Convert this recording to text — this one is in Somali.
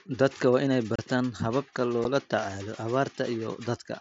Dadku waa inay bartaan hababka loola tacaalo abaarta iyo daadadka.